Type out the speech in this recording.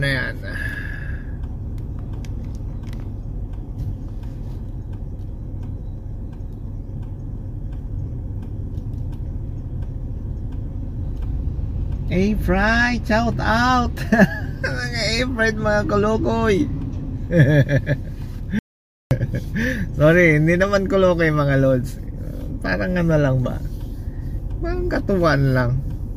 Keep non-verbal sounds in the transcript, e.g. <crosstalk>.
na yan. Ah. A-Fry, shout out! <laughs> mga A-Fry mga kulukoy! Sorry, hindi naman kulukoy mga lods. Parang ano lang ba? Parang katuan lang.